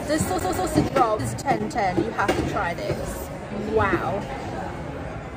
This sausage roll is ten ten. You have to try this. Wow.